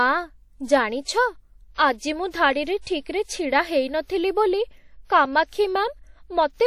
ମା', ଜାଣିଛ, ଆଜି ମୁଁ ଧାଡ଼ିରେ ଠିକ୍‌ରେ ଛିଡ଼ା ହେଇନଥିଲି ବୋଲି କାମାକ୍ଷୀ ମ୍ୟା'ମ୍ ମତେ